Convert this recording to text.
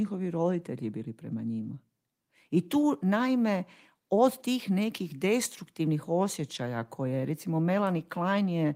njihovi roditelji bili prema njima. I tu naime od tih nekih destruktivnih osjećaja koje recimo Melanie Klein je